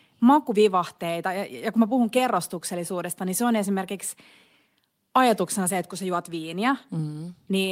makuvivahteita. Ja, ja kun mä puhun kerrostuksellisuudesta, niin se on esimerkiksi ajatuksena se, että kun sä juot viiniä, mm. niin